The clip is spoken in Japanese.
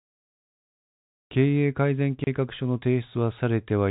経営改善計画書の提出はされてはい